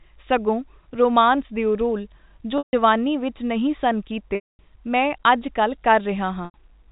ਸਗੋਂ ਰੁਮਾਂਸ ਦਿਓ ਰੋਲ, ਜੋ ਜਵਾਨੀ ਵਿਚ ਨਹੀਂ ਸਨ ਕੀਤੇ, ਮੈਂ ਅੱਜ-ਕੱਲ੍ਹ ਕਰ ਰਿਹਾ ਹਾਂ.